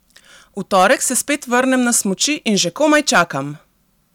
V torek se spet vrnem na smuči in že komaj čakam!